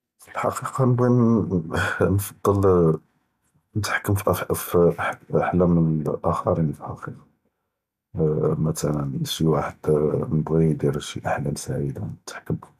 פַּאלְחַקִיקָה נְבְּעִי נְפְדֶּל נִתְחַכַּם פְּאַחְלָאם אֶלְ-אָחְ'רִין פַּאלְחַקִיקָה, מִתְלָא שִי וָאחֵד יִבְּעִי יִדִיר שִי אַחְלָאם סְעִידָה,